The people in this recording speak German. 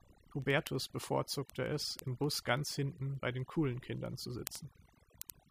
Hubertus bevorzugte es im Bus ganz hinten bei den coolen Kindern zu sitzen.